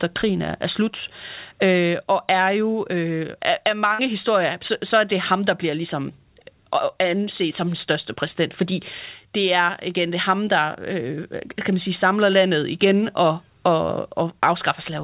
krigen er, er slut. Øh, og er jo øh, af, af mange historier, så, så er det ham, der bliver ligesom anset som den største præsident, fordi det er igen det er ham, der øh, kan man sige, samler landet igen og, og, og afskaffer